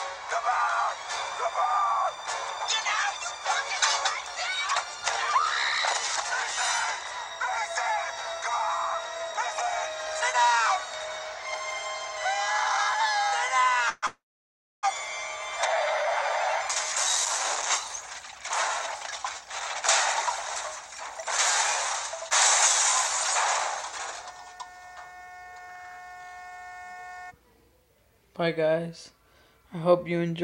Bye, guys. I hope you